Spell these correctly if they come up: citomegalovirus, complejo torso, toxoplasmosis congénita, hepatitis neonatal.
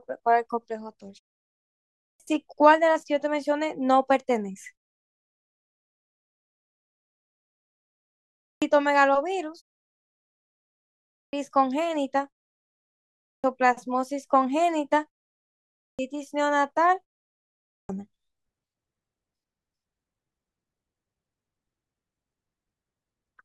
cuál el complejo torso? decir cuál de las que yo te mencioné no pertenece. citomegalovirus, sífilis congénita, toxoplasmosis congénita, hepatitis neonatal ninguna.